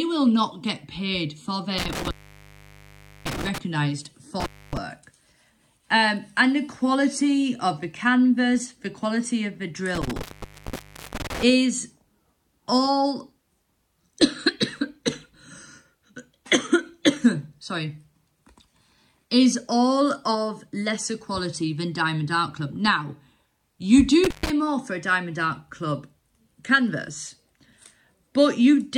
will not get paid for their recognised for work. Um, and the quality of the canvas, the quality of the drills is all... Sorry is all of lesser quality than Diamond Art Club. Now, you do more for a Diamond Art Club canvas, but you